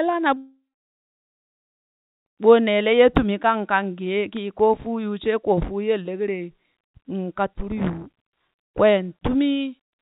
lana, ɓo neele ye tumi ka̱ng kang gee ki koofuu yuu she koo fuu yel lekre ŋkaa turi yuu. kwen tumi